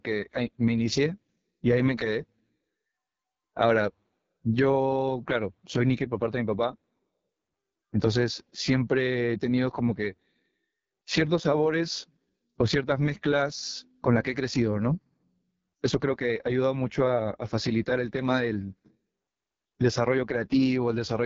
que me inicié y ahí me quedé. Ahora, yo, claro, soy níquel por parte de mi papá. Entonces, siempre he tenido como que ciertos sabores o ciertas mezclas con las que he crecido, ¿no? Eso creo que ha ayudado mucho a facilitar el tema del, desarrollo creativo, el desarrollo